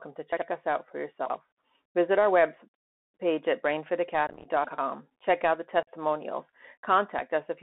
to check us out for yourself. Visit our web page at brainfitacademy.com. Check out the testimonials. Contact us if